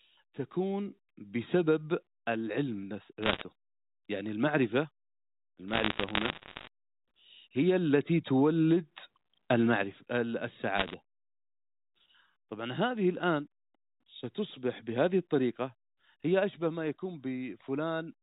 تكون بسبب العلم ذاته يعني المعرفة المعرفة هنا هي التي تولد المعرفة السعادة طبعا هذه الآن ستصبح بهذه الطريقة هي أشبه ما يكون بفلان